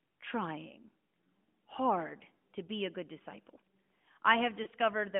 trying hard to be a good disciple. I have discovered that